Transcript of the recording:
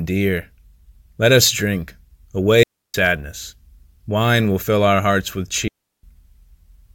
dear, let us drink, away sadness. Wine will fill our hearts with cheer.